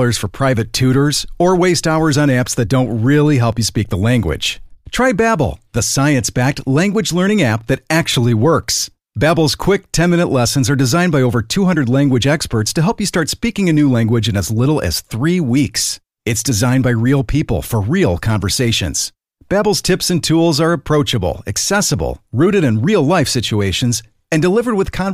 for private tutors or waste hours on apps that don't really help you speak the language. Try Babbel, the science-backed language learning app that actually works. Babbel's quick 10-minute lessons are designed by over 200 language experts to help you start speaking a new language in as little as 3 weeks. It's designed by real people for real conversations. Babbel's tips and tools are approachable, accessible, rooted in real-life situations, and delivered with